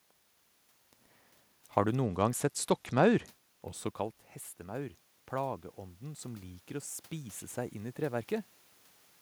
Har du noen gang sett stokkmaur, også kalt hestemaur, plageånden som liker å spise seg inn i treverket?